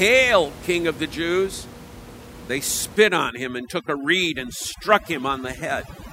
Hail, King of the Jews! They spit on him and took a reed and struck him on the head.